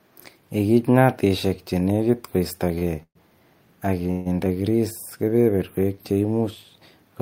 Ikich natishek chenekit koistogee akinde kris kebeberwek che imuch